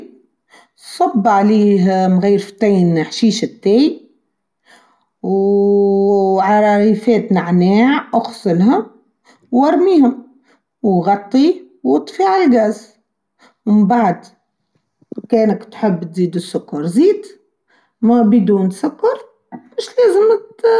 صب عليه مغيرفتين حشيشتين وعريفات نعناع اغسلها وارميهم وغطيه واطفيه على الجاز ومن بعد كانك تحب تزيد السكر زيت ما بدون سكر مش لازم